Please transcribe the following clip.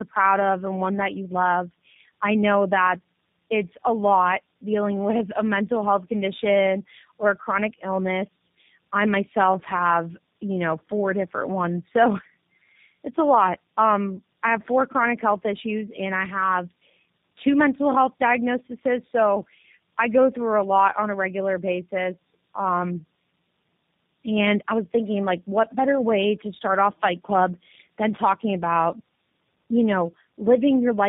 proud of and one that you love. I know that it's a lot dealing with a mental health condition or a chronic illness. I myself have, you know, four different ones. So it's a lot. Um, I have four chronic health issues and I have two mental health diagnoses. So I go through a lot on a regular basis. Um, and I was thinking, like, what better way to start off Fight Club than talking about, you know, living your life